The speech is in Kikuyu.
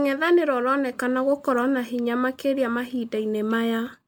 Mũng'ethanĩro ũronekana gũkorũo na hinya makĩria mahinda-inĩ maya.